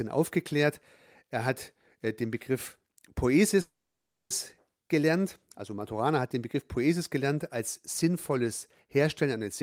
aufgeklärt. Er hat äh, den Begriff Poesis gelernt also Maturana hat den Begriff Poesis gelernt als sinnvolles Herstellen eines